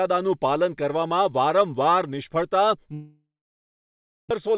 પાલન કરવામાં વારંવાર નિષ્ફળતા સરસો